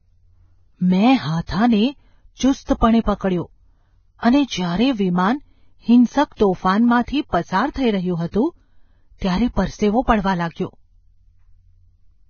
મેં હાથાને ચુસ્તપણે પકડ્યો અને જ્યારે વિમાન હિંસક તોફાનમાંથી પસાર થઈ રહ્યું હતું, ત્યારે પરસેવો પડવા લાગ્યો.